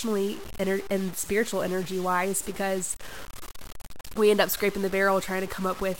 emotionally and spiritual energy wise because – we end up scraping the barrel trying to come up with